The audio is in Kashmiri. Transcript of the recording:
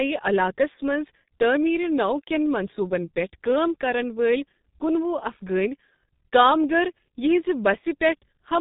آیہ علاقَس منٛز تٔعمیٖرنو كیٚن منصوُبَن پیٹھ كٲم كرن وٲلۍ کُنوُہ افغٲنۍ كامگر ،یہنزِ بسہِ پیٹھ